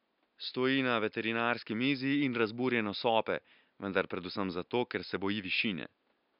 Stoji na veterinarski mizi in razburjeno sope, vendar predvsem zato, ker se boji višine.